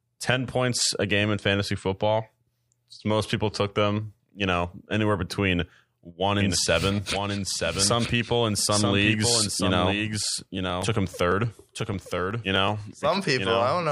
ten points a game in fantasy football, most people took them. You know, anywhere between one and seven. some people in some leagues, you know, took him third. You know, some people. I don't